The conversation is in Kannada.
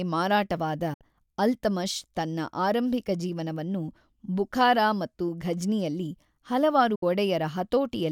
ಮಾರಾಟವಾದ ಅಲ್ತಮಷ್ ತನ್ನ ಆರಂಭಿಕ ಜೀವನವನ್ನು ಬುಖಾರಾ ಮತ್ತು ಘಜ್ನಿಯಲ್ಲಿ ಹಲವಾರು ಒಡೆಯರ ಹತೋಟಿಯಲ್ಲಿ